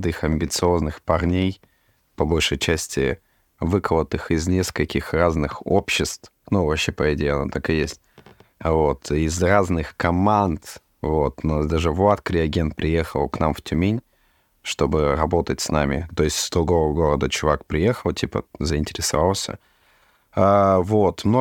амбициозных парней, по большей части выколотых из нескольких разных обществ, ну, вообще, по идее, оно так и есть, вот, из разных команд, вот. У нас даже Влад Криоген приехал к нам в Тюмень, чтобы работать с нами. То есть с другого города чувак приехал, типа заинтересовался. А, вот. Много